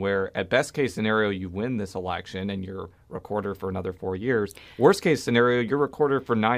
where, at best case scenario, you win this election and you're recorder for another four years. Worst case scenario, you're recorder for nine